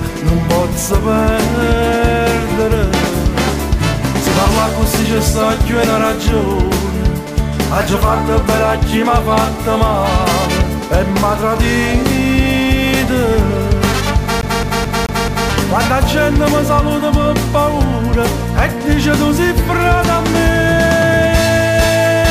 non posso perdere se parla così c'è sta giù una ragione ha già fatto a chi mi ha fatto male e mi ha tradito quando la gente mi saluta per paura e dice tu sei frate a me.